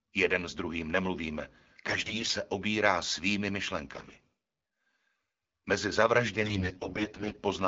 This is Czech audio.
Jeden s druhým nemluvíme, každý se obírá svými myšlenkami. Mezi zavražděnými obětmi